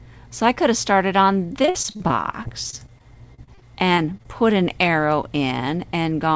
So I could have started on this box and put an arrow in and